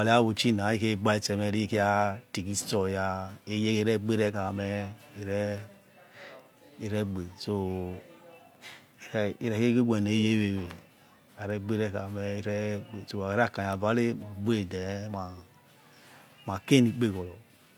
auchi na ilehe gbaise mere itsgi store ya eyaarege nekhameh iregbe so irekhegewe nieya wewe aregberekhameh so ukarakanya vare ugbe than ma laenilapegoro